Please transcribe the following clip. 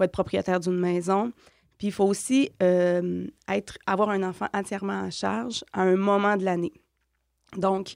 être propriétaire d'une maison. Puis il faut aussi être, avoir un enfant entièrement à charge à un moment de l'année. Donc,